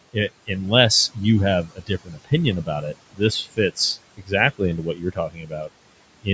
it, unless you have a different opinion about it this fits exactly into what you're talking about in